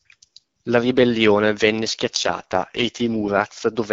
La ribellione venne schiacciata e Teimuraz dovette